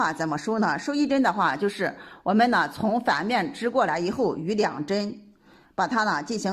话，怎么收呢？收一针的话，就是我们呢从反面织过来以后，余两针，把它呢进行